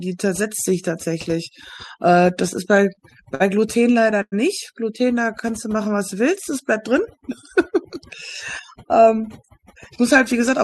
die zersetzt sich tatsächlich. Äh, das ist bei, bei Gluten leider nicht. Gluten, da kannst du machen, was du willst, es bleibt drin. Ähm, ich muss halt, wie gesagt, auch